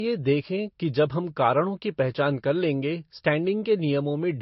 आइए देखें कि जब हम कारणों की पहचान कर लेंगे स्टैंडिंग के नियम में